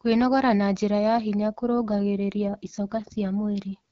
Kwĩnogora na njĩra ya hinya kũrũngagĩrĩrĩa ĩchoka cia mwĩrĩ